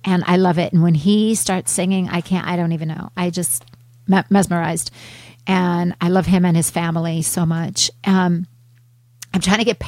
and I love it. And when he starts singing, I can't. I don't even know. I just mesmerized, and I love him and his family so much. Um, I'm trying to get